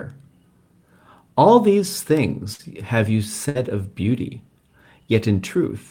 All these things have you said of beauty, yet in truth